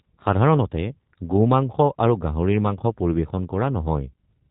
সাধাৰণতে গোমাংস আৰু গাহৰিৰ মাংস পৰিৱেশন কৰা নহয়।